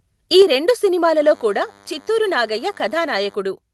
ఈ రెండు సినిమాలలో కూడా చిత్తూరు నాగయ్య కథానాయకుడు.